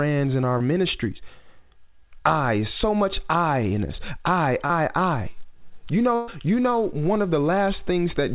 brands and our ministries. I, so much I in us. I, I, I. You know, you know, one of the last things that